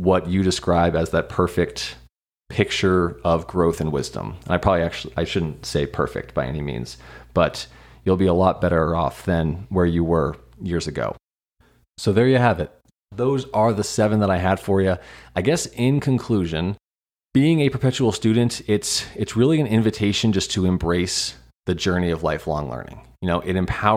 what you describe as that perfect picture of growth and wisdom. And I probably actually I shouldn't say perfect by any means, but you'll be a lot better off than where you were years ago. So there you have it. Those are the seven that I had for you. I guess in conclusion, being a perpetual student, it's it's really an invitation just to embrace the journey of lifelong learning. You know, it empowers